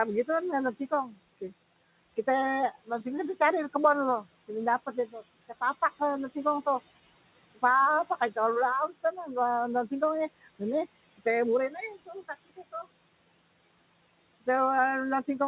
begitu kan daun singkong kite cari tuh dikebon kite dapat kite papak deh tuh daun singkong tuh kite papak aje tuh. udeh halus daun singkongnye kite borehin deh ke luka kite daon singkongnye